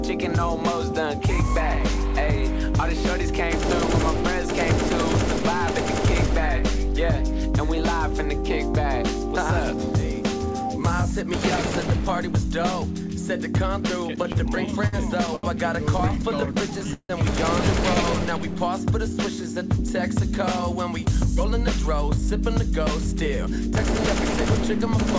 chicken almost done. Kickback. Ayy, all the shorties came through, and my friends came too. Survive at the kickback. Yeah, and we live from the kickback boss hit me up, said the party was dope. Said to come through, but to bring friends though. I got a car full of bitches and we on the road. Now we pause for the switches at the Texaco. When we rollin' the dro, sippin' the go still. Texting every single chick on my phone